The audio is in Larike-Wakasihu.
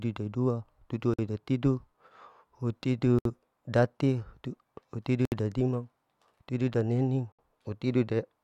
hutidu duai, datidu datidu, hutidu dati, hut-hutidu dadima, hutidu daneni, hutidu